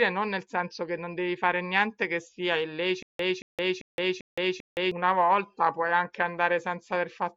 non nel senso che non devi fare niente che sia illecito, una volta puoi anche andare senza aver fatto